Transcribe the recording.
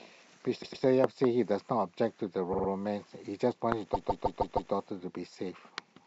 be say yap said he does not object to the romance he just wants his daughter to be safe